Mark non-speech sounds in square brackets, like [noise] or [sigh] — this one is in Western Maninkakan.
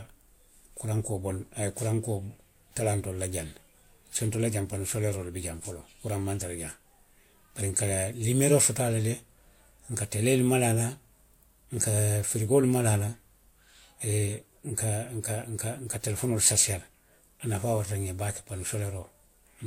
kuraŋo kuo bo, a ye kuraŋ kuo talaa ntolu la jaŋ to. Parisiko ntelu la jaŋ panoo soleeroo le be jaŋ foloo, kuraŋ maŋ tara jaŋ. Bari n ka limiyeeroo soto a la le, n ka teleelu mala a la, n ka firigoolu mala a la, [hesitation] nka, naka, nka telefonoolu sarisee a la. A nafaa warata nňe baake panoo soleeroo